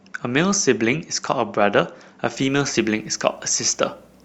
a male sibling is called a brother and a female sibling is called a sister